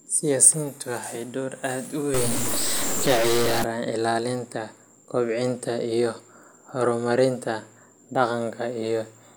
Siyasiyiintu waxay door aad u weyn ka ciyaaraan ilaalinta, kobcinta, iyo horumarinta dhaqanka iyo